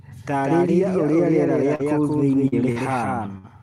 Taarĩria ũrĩa rĩera rĩa kũu thiini rĩhaana.